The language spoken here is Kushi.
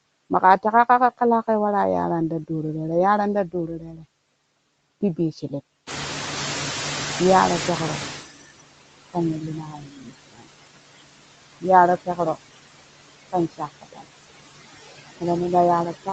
Maka teka kake kelaken wara yara ni ta doroi tere yaranta doroi rere tibi chilib yaro pekro ken illina ken yun suran yaro pekro ken shakko tai moɗa neɗa yaro